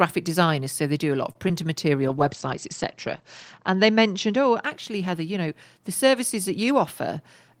graphic designers. So they do a lot of printer material, websites, etc. And they mentioned, oh, actually, Heather, you know, the services that you offer.